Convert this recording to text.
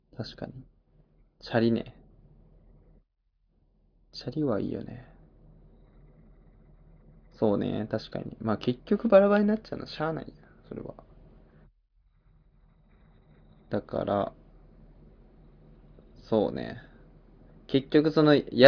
確かに。チャリね。チャリはいいよね。そうね。確かに。まあ結局バラバラになっちゃうのしゃあないな。それは。だから、そうね。結局その宿